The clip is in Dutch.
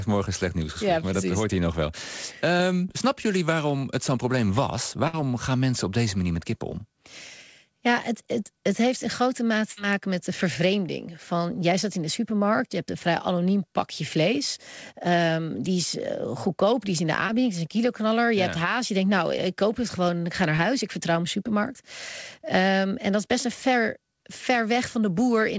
morgen slecht nieuws ja, maar dat hoort hij nog wel. Um, snap jullie waarom het zo'n probleem was? Waarom gaan mensen op deze manier met kippen om? Ja, het, het, het heeft in grote mate te maken met de vervreemding. Van jij zat in de supermarkt, je hebt een vrij anoniem pakje vlees. Ehm, die is eh, goedkoop, die is in de aanbieding, het is een kiloknaller. Je hebt haas, je denkt nou, ik koop het gewoon, ik ga naar huis, ik vertrouw mijn supermarkt. Ehm, en dat is best een ver ver weg van de boer in